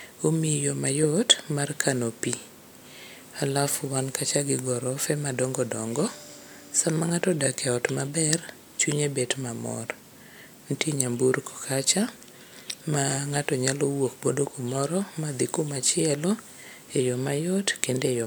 omiyi yo mayot mar kano pi. Alafu wan kacha gi gorofe madongodongo. Sama ng'ato odak e ot maber, chunye bet mamor. Nitie nyamburko kacha ma ng'ato nyalo wuokgodo kumoro madhi kumachielo e yo mayot kendo e yo